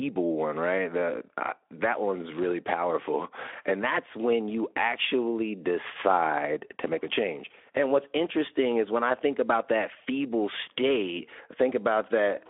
feeble one, right? The uh, that one's really powerful. And that's when you actually decide to make a change. And what's interesting is when I think about that feeble state, think about that